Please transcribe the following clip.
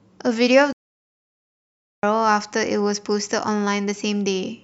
a video of viral after it was posted online the same day